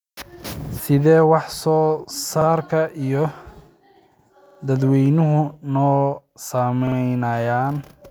Sidee wax-soo-saarka iyo dadweynuhu noo saameeyaan?